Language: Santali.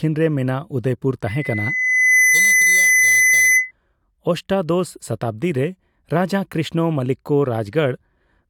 ᱨᱮ ᱢᱮᱱᱟᱜ ᱩᱫᱚᱭᱯᱩᱨ ᱛᱟᱦᱮᱠᱟᱱᱟ ᱯᱚᱱᱚᱛ ᱨᱮᱭᱟᱜ ᱨᱟᱡᱜᱟᱲ ᱾ᱚᱥᱴᱟᱫᱚᱥ ᱥᱚᱛᱟᱵᱫᱤᱨᱮ ᱨᱟᱡᱟ ᱠᱨᱤᱥᱱᱚ ᱢᱟᱱᱤᱠᱠᱚ ᱨᱟᱡᱜᱟᱲ